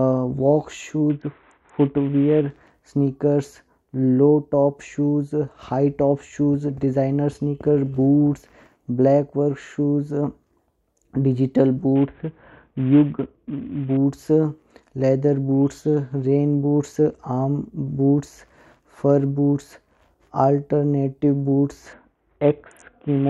walk shoes, foot wear sneakers, low top shoes, high top shoes, designer boot, black shoes, digital boot, Ugg boot, leather boot, arm boot, fur booties, alternative booties, x Keemo